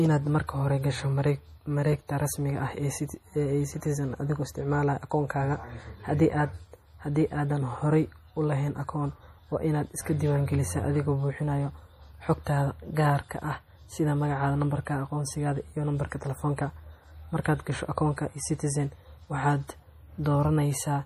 inaad marka hore gasho mareegta rasmiga ah ee eCitizen adigoo isticmaalaya akoonkaaga. Haddii aadan horey u lahayn akoon, waa inaad iska diiwaangelisaa adigoo buuxinaya xogtaada gaarka ah sida magaca, lambarka aqoonsiga, iyo lambarka taleefanka. Markaad gasho akoonkaaga eCitizenka, waxaad dooranaysaa